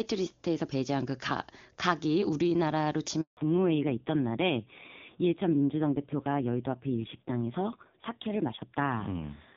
화이트리스트에서 배제한 그 가, 각이 우리나라로 치면 국무회의가 있던 날에 이해찬 민주당 대표가 여의도 앞에 일식당에서 사케를 마셨다. 음.